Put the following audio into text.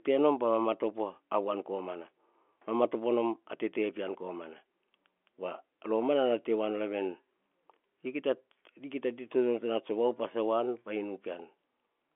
tete nom ka mamatopo eyian komana, mama topo nom a tete pean komana, wa romana rana te wa nora veni, kita ti tsa va upas awan pa inu pean komana.